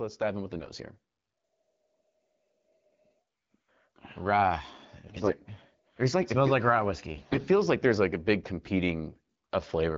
let's dive in with the nose here. Rye. It's, it's like there's like it smells it, like rye whiskey. It feels like there's like a big competing of flavors.